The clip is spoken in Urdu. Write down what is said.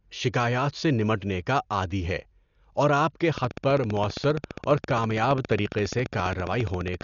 شکایات سے نمٹنے کا عادی ہے اور آپ کے خط پر مؤثر اور کامیاب طریقے سے کارروائی ہونے